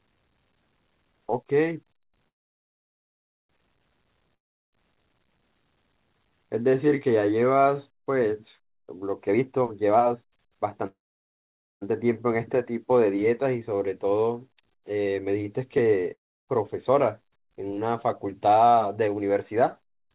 Ok, es decir, que ya llevas, pues, lo que he visto, llevas bastante tiempo en este tipo de dietas y sobre todo eh, me dijiste que profesora en una facultad de universidad,